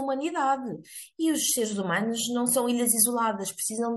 humanidade. E os seres humanos não são ilhas isoladas, precisam